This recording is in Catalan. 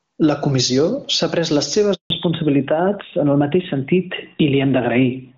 La Comissió s'ha pres les seves responsabilitats en el mateix sentit i li hem d'agrair.